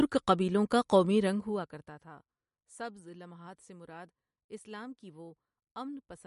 ترک قبیلوں کا قومی رنگ ہوا کرتا تھا سبز لمحات سے مراد اسلام کی وہ امن پسند